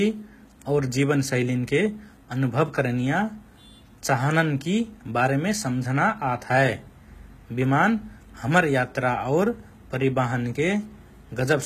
और जीवनशैलीन्कि अनुभव करनिया चाहनन्कि बारेमे सम्झना आत हए । विमान हमर यात्रा और परिवहनके गजब